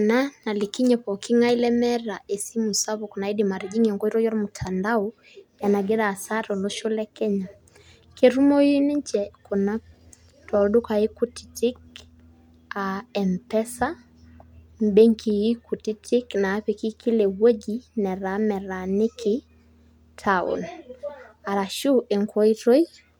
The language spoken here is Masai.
ena nalikinye pooki ng'ae lemeeta esimu sapuk naidim atijing'ie ormutandao, enagira aasa tolosho le kenya. ketumoyu ninche kuna tooldukai kutitik, aa empesa, imbeenki kutitik naaiki kila ewueji, metaa metaaniki, town arashu enkoitoi